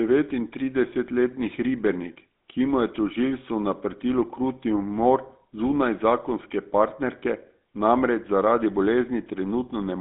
Devetintridesetletni Hribernik, ki mu je tožilstvo naprtilo kruti umor zunajzakonske partnerke, namreč zaradi bolezni trenutno ne